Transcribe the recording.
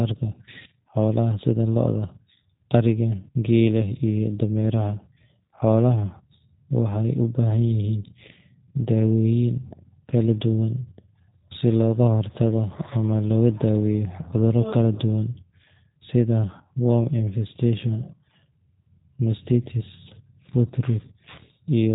xoolaha sida lo’da, ariga, geela iyo dameeraha. Xoolaha waxay u baahan yihiin daawooyin kala duwan si looga hortago ama loogu daaweeyo cudurro kala duwan sida worm infestation, mastitis, foot rot, iyo